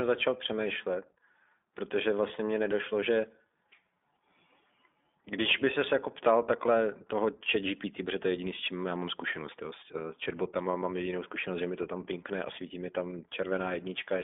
začal přemýšlet, protože vlastně mě nedošlo, že když by ses jako ptal takhle toho chat GPT, protože to je jediný, s čím já mám zkušenost, jo. s chatbotama mám jedinou zkušenost, že mi to tam pinkne a svítí mi tam červená jednička,